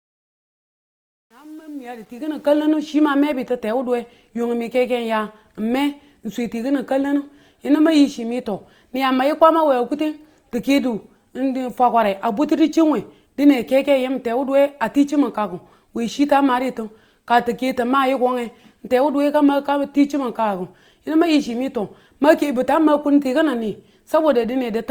yinu nange swedu nang miyadu ti kini kwalange chi man medu chi tewuduwe yunu mi kekeng ya, me n swe ti kini kalange, yini mang yi chimi ni yi kwama we kuteng, ti kedu n din fwakware a butu din chin we dine keke yim tewuduwe a ti chimin kakkiku we chi ta maditu ka tike ti ma yikonge n tewuduwe ka ti chmin kakkiku yinu mang yi chi mi mang kebu ta ma kun n ti kini ni dine ditinu